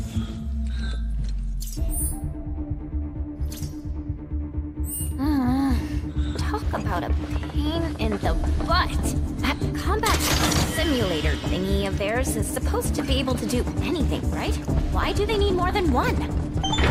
do anything, right? Why do they need more than one?